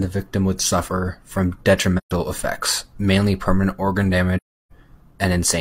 the victim would suffer from detrimental effects, mainly permanent organ damage and